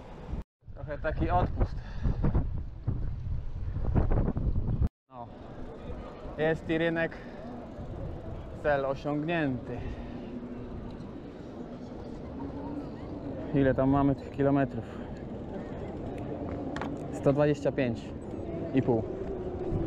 Trochę taki odpust. No. Jest i rynek. Cel osiągnięty. Ile tam mamy tych kilometrów? 125 i pół